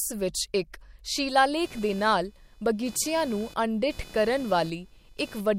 ਇਸ ਵਿੱਚ ਇੱਕ ਸ਼ਿਲਾਲੇਖ ਦੇ ਨਾਲ ਬਗੀਚਿਆਂ ਨੂੰ ਅਣਡਿੱਠਾ ਕਰਨ ਵਾਲੀ ਇੱਕ